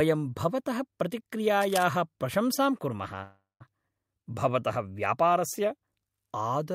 वयं भवतः प्रतिक्रियायाः प्रशंसां कुर्मः, भवतः व्यापारस्य आदरं